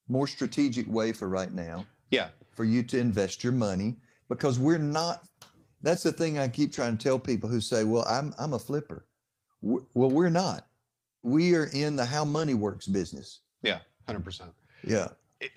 more strategic way for right now. Yeah, for you to invest your money because we're not that's the thing I keep trying to tell people who say, well, I'm, I'm a flipper. We're, well, we're not. We are in the how money works business. Yeah, 100%. Yeah. It's